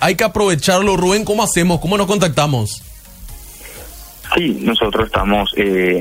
Hay que aprovecharlo, Rubén. ¿Cómo hacemos? ¿Cómo nos contactamos? Sí, nosotros estamos eh,